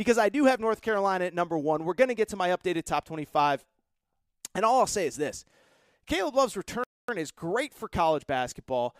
because I do have North Carolina at number one. We're going to get to my updated top 25. And all I'll say is this Caleb Love's return is great for college basketball.